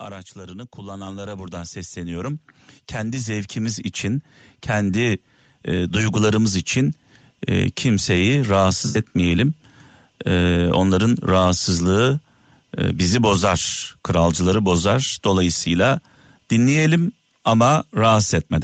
araçlarını kullananlara buradan sesleniyorum. Kendi zevkimiz için, kendi e, duygularımız için e, kimseyi rahatsız etmeyelim. E, onların rahatsızlığı e, bizi bozar, kralcıları bozar. Dolayısıyla dinleyelim ama rahatsız etmeden.